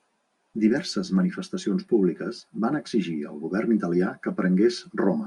Diverses manifestacions públiques van exigir al govern italià que prengués Roma.